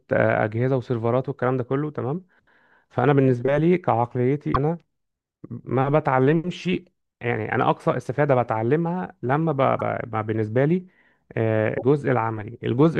آه، اجهزه وسيرفرات والكلام ده كله تمام فانا بالنسبه لي كعقليتي انا ما بتعلمش يعني انا اقصى استفاده بتعلمها لما ب... ب... ب... بالنسبه لي آه، الجزء العملي الجزء